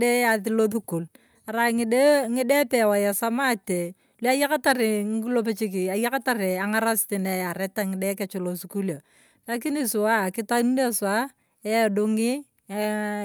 yaazi losukul, arai ng’ide ng’ide epewoi esomate luayakatar ng’ilopecheki ang’arasit naeyarete ng’ide kech lolukulio, lakini suwa kitanonio suwa edungi